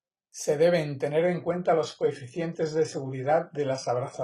Se deben tener en cuenta los coeficientes de seguridad de las